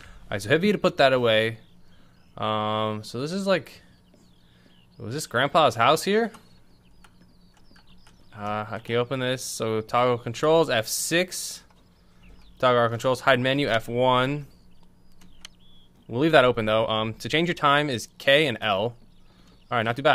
right, so heavy to put that away. Um, so this is like, was this grandpa's house here? Uh, I can open this. So toggle controls, F6. Toggle our controls, hide menu, F1. We'll leave that open though. Um, to change your time is K and L. Alright, not too bad.